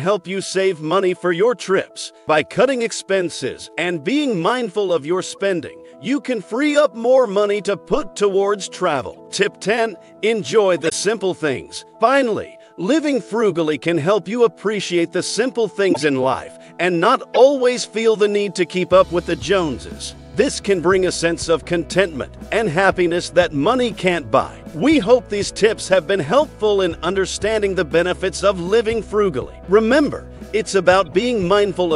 help you save money for your trips by cutting expenses and being mindful of your spending you can free up more money to put towards travel. Tip 10 Enjoy the simple things. Finally, living frugally can help you appreciate the simple things in life and not always feel the need to keep up with the Joneses. This can bring a sense of contentment and happiness that money can't buy. We hope these tips have been helpful in understanding the benefits of living frugally. Remember, it's about being mindful